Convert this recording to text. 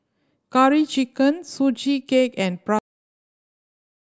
Curry Chicken Sugee Cake and Prata